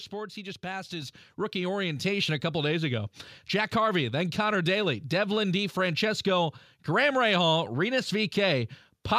Motorsports. He just passed his rookie orientation a couple days ago. Jack Harvey, then Conor Daly, Devlin DeFrancesco, Graham Rahal, Rinus VeeKay, Pato